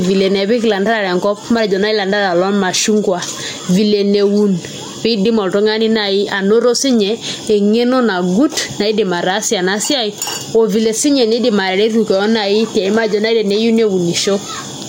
vile nepik ilanterera enkop matejo naai ilanterera lormashungwa vile neun pee idim oltung'ani naai anoto siinye eg'eno nagut naidim ataasie ena siai o vile siinye niidim ataretie keon naai matejo teneyieu neunisho.